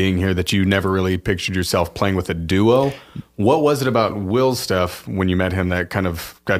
being here that you never really pictured yourself playing with a duo. What was it about Will's stuff when you met him that kind of got